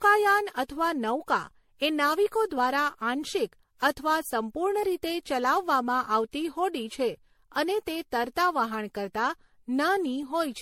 નૌકાયાન અથવા નૌકા એ નાવિકો દ્વારા આંશિક અથવા સંપૂર્ણ રીતે ચલાવવામાં આવતી હોડી છે અને તે તરતા વહાણ કરતા નાની હોય